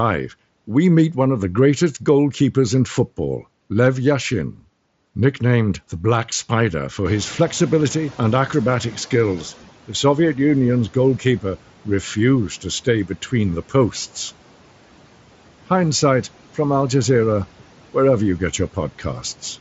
5, we meet one of the greatest goalkeepers in football, Lev Yashin. Nicknamed the Black Spider for his flexibility and acrobatic skills, the Soviet Union's goalkeeper refused to stay between the posts. Hindsight from Al Jazeera, wherever you get your podcasts.